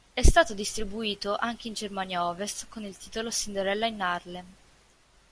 È stato distribuito anche in Germania Ovest con il titolo "Cinderella in Harlem".